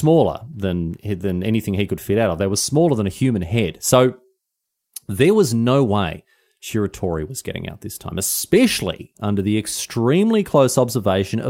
smaller than, than anything he could fit out of. They were smaller than a human head. So there was no way Shiratori was getting out this time, especially under the extremely close observation of